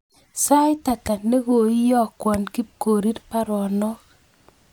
Sait ata ne koiyokwon Kipkorir baruonok